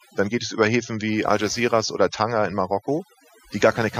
Dann geht es über Häfen wie Al Algeciras oder Tanger in Marokko, die gar keine